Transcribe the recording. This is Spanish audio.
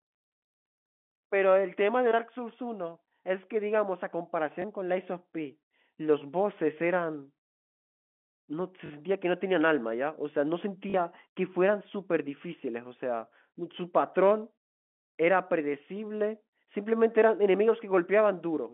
Pero el tema de Dark Souls uno es que, digamos, a comparación con Lies of P, los bosses eran. No, se sentía que no tenían alma, ¿ya? O sea, no sentía que fueran súper difíciles. O sea, su patrón era predecible. Simplemente eran enemigos que golpeaban duro.